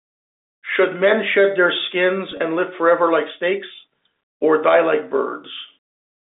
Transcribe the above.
Should men shed their skins and live forever like snakes, or die like birds?